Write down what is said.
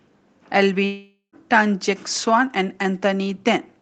Alvin Tan Gek Suan and Anthony Then